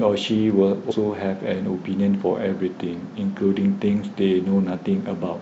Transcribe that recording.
or she will also have an opinion for everything including things they know nothing about